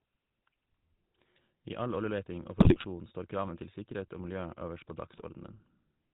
I all oljeleting og -produksjon står kravene til sikkerhet og miljø øverst på dagsordenen.